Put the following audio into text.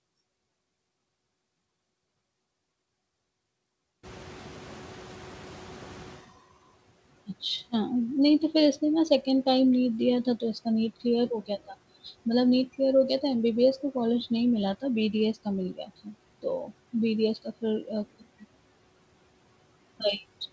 अच्छा नहीं तो फिर इसने ना सेकंड टाइम नीट दिया था तो इसका नीट क्लियर हो गया था मतलब नीट क्लियर हो गया था एमबीबीएस का कॉलेज नहीं मिला था बीडीएस का मिल गया था तो बीडीएस का फिर अ, भाई, उसको